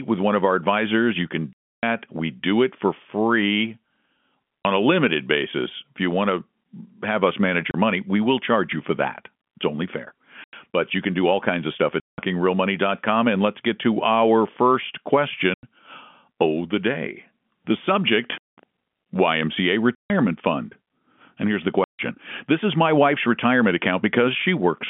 with one of our advisors, you can do that. We do it for free on a limited basis. If you want to have us manage your money, we will charge you for that. It's only fair. But you can do all kinds of stuff at talkingrealmoney.com. And let's get to our first question Oh, the day. The subject YMCA retirement fund. And here's the question This is my wife's retirement account because she works